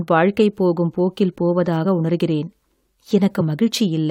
வாழ்க்கை போகும் போக்கில் போவதாக உணர்கிறேன். எனக்கு மகிழ்ச்சியில்லை."